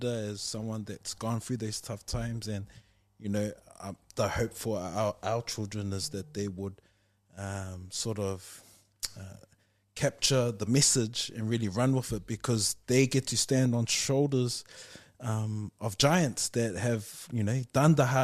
as someone that's gone through these tough times and you know um, the hope for our, our children is that they would um, sort of uh, capture the message and really run with it because they get to stand on shoulders um, of giants that have you know done the hard